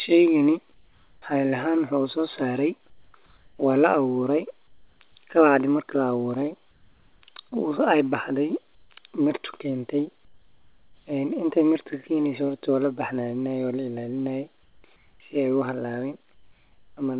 Sheygaani maxli ahan wuxu so saare walaa abuure kaaha maarki laa abure eey baxdaay mirta eey kentay inta mirta ka keneyso horta walaa baxnaninaye wala ilaliinaye sii eey uu halawiin